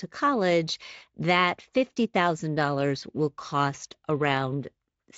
to college, that $50,000 will cost around